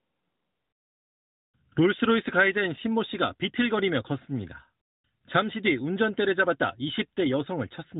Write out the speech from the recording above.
롤스로이스 가해자인 신모 씨가 비틀거리며 걷습니다. 잠시 뒤 운전대를 잡았다 20대 여성을 쳤습니다.